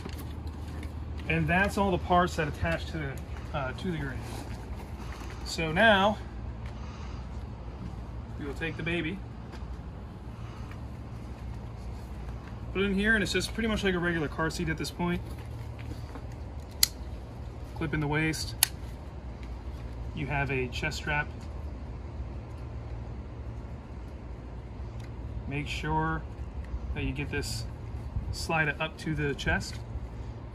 And that's all the parts that attach to the, uh, to the grain. So now, we will take the baby put in here and it's just pretty much like a regular car seat at this point. Clip in the waist. You have a chest strap. Make sure that you get this slide it up to the chest.